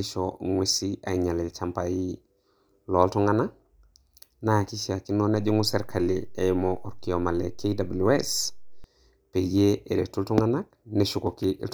ingwesin anyial ilchambai loontungana naa kishakino nejingu serkali ingua eimu olkioma le kws peyie eretu iltungana nshukoki